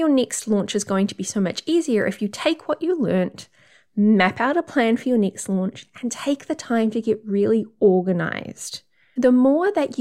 your next launch is going to be so much easier if you take what you learnt, map out a plan for your next launch, and take the time to get really organized. The more that